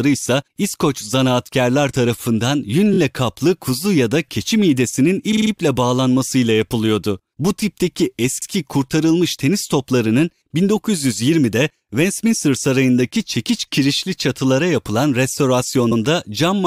ise İskoç zanaatkarlar tarafından yünle kaplı kuzu ya da keçi midesinin iple bağlanmasıyla yapılıyordu. Bu tipteki eski kurtarılmış tenis toplarının 1920'de Westminster Sarayı'ndaki çekiç kirişli çatılara yapılan restorasyonda cam